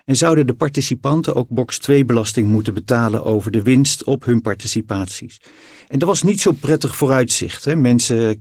En zouden de participanten ook box 2 belasting moeten betalen over de winst op hun participaties. En dat was niet zo prettig vooruitzicht. Hè? Mensen